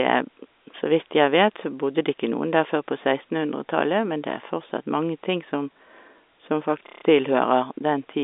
ble Så vidt jeg vet, så bodde det ikke noen der før på sekstenhundretallet, men det er fortsatt mange ting som som faktisk tilhører den